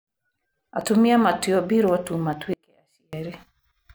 Atumia matiombirũo tu matuĩke aciari.